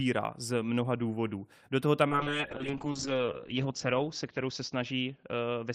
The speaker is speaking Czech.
užírá z mnoha důvodů. Do toho tam máme linku s jeho dcerou, se kterou se snaží eh, ve